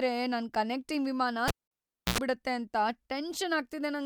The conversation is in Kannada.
ನನ್ ಕನೆಕ್ಟಿಂಗ್‌ ವಿಮಾನ ಹೋಗ್ಬಿಡುತ್ತೆ ಅಂತ ಟೆನ್ಷನ್‌ ಆಗ್ತಿದೆ